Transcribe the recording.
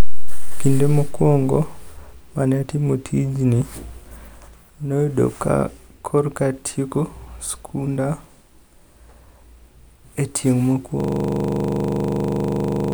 Kinde mokwongo mane atimo tijni noyudo ka korka atieko skunda e tieng' mokwongo, natime